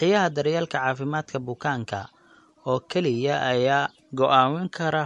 Bixiyaha daryeelka caafimaadka bukaanka oo keliya ayaa go'aamin kara